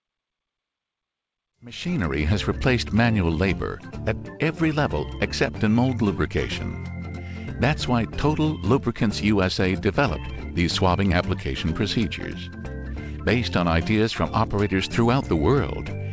In conclusion, machinery has replaced manual labor at every level except in mold lubrication. That's why Total Lubricants USA developed these swabbing application procedures. Based on ideas from operators throughout the world,